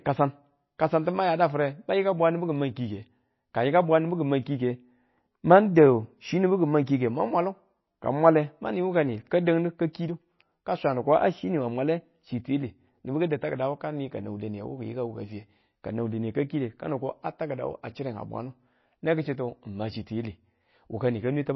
kasan kasan ma yada fure ma yika bwa nibu kimang kike mang dau chi nibu ki mang kike mang mwalu kang n mwale mani wukani yinu ka k kidu ka swanu ko chi ni wa mwale chitiyili nibu dau taki̱dawu ka ni ka nang wule niye wu kiyika wuka fiye kanag wuleniye ka kidu kano ko a takadawu a chire a bwanu neku chittu tn ma chiyili wukani, ka nwe